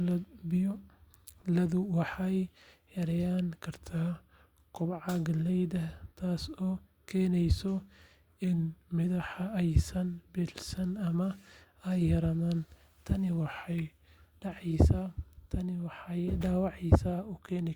Biyo-laddu waxay yareyn kartaa kobaca galleyda, taasoo keeneysa in midhaha aysan bislaan ama ay yaraadaan. Tani waxay dhaawac u keeni